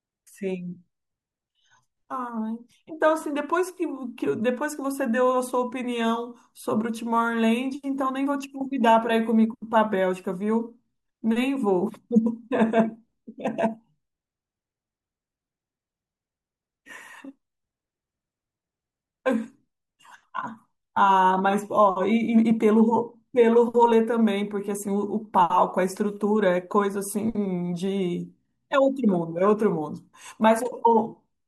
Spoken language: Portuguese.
sim. Ai. Então, assim, depois que, que, depois que você deu a sua opinião sobre o Timor-Leste, então nem vou te convidar para ir comigo para a Bélgica, viu? Nem vou. Ah, mas ó, e, e- e pelo, ro- pelo rolê também, porque assim, o, o palco, a estrutura, é coisa assim de. É outro mundo, é outro mundo. Mas ô, ô,